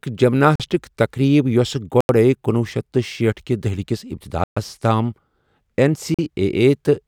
gymnastic تقریب یوسہٕ گوٛڈٕے کنۄہ شیتھ تہٕ شیٖٹھ کہِ دہلہِ كِس اپتداہس تام این سی اے اے تہٕ